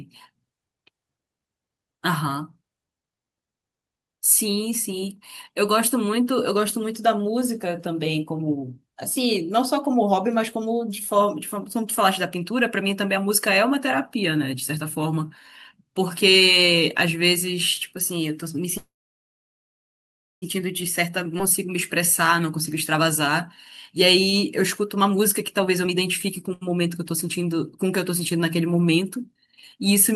Aham. Sim, sim. Eu gosto muito, eu gosto muito da música também, como assim, não só como hobby, mas como de forma, de forma, como tu falaste da pintura, para mim também a música é uma terapia, né, de certa forma. Porque às vezes, tipo assim, eu tô me sentindo de certa maneira consigo me expressar, não consigo extravasar. E aí eu escuto uma música que talvez eu me identifique com o momento que eu tô sentindo, com o que eu tô sentindo naquele momento. E isso